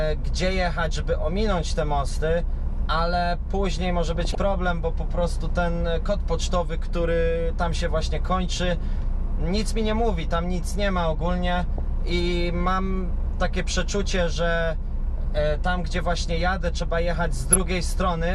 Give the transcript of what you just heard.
gdzie jechać, żeby ominąć te mosty, ale później może być problem, bo po prostu ten kod pocztowy, który tam się właśnie kończy, nic mi nie mówi, tam nic nie ma ogólnie i mam takie przeczucie, że E, tam gdzie właśnie jadę trzeba jechać z drugiej strony,